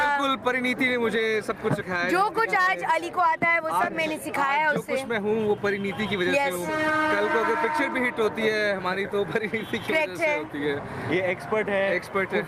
बिल्कुल परिणीति ने मुझे सब कुछ सिखाया जो कुछ आज अली को आता है वो सब मैंने सिखाया है जो कुछ मैं हूँ वो परिणीति की वजह से से कल को अगर पिक्चर भी हिट होती है हमारी तो परिणीति की वजह से होती है ये एक्सपर्ट है एक्सपर्ट है